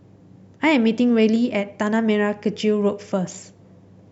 I am meeting Reilly at Tanah Merah Kechil Road first